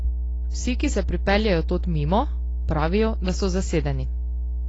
Vsi, ki se pripeljejo tod mimo, pravijo, da so zasedeni.